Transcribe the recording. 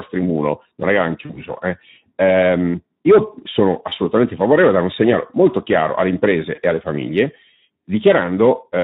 Stream 1, non è che l'hanno chiuso. Eh. Um, io sono assolutamente favorevole a dare un segnale molto chiaro alle imprese e alle famiglie dichiarando